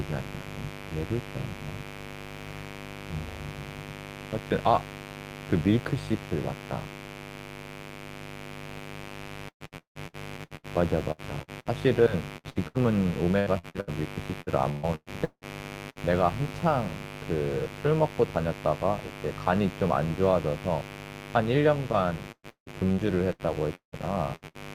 안 나네. 네 글자였나? 어, 하여튼, 아, 그 밀크시슬 맞다. 맞아, 맞아. 사실은 지금은 오메가3랑 밀크시슬을 안 먹는데 내가 한창 그 술 먹고 다녔다가 이제 간이 좀 안 좋아져서 한 1년간 그 금주를 했다고 했잖아.